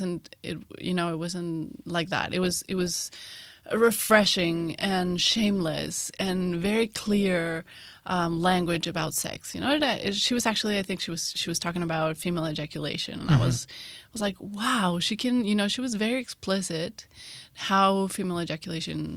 wasn't it you know it wasn't like that. It was it was refreshing and shameless and very clear um, language about sex. You know, that she was actually I think she was she was talking about female ejaculation, and mm-hmm. I was I was like, wow, she can. You know, she was very explicit how female ejaculation